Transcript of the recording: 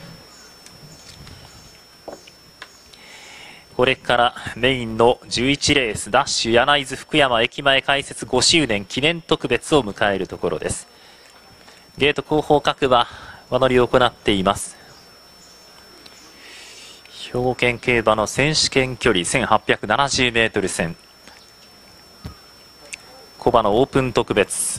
これからメインの11レースダッシュ柳津福山駅前開設5周年記念特別を迎えるところですゲート後方各馬輪乗りを行っています兵庫県競馬の選手権距離 1870m 戦小馬のオープン特別